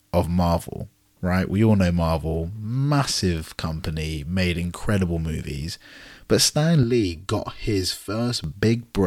of Marvel, right? We all know Marvel, massive company, made incredible movies. But Stan Lee got his first big